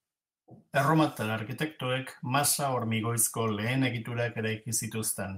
Erromatar arkitektoek masa-hormigoizko lehen egiturak eraiki zituzten.